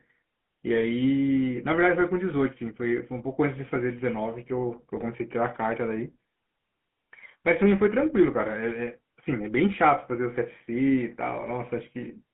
E aí, na verdade foi com 18 sim, foi, foi um pouco antes de fazer 19 que eu, que eu comecei a tirar a carta daí. Mas pra mim foi tranquilo, cara. É, é- assim, é bem chato fazer o CFC e tal. Nossa, acho que, se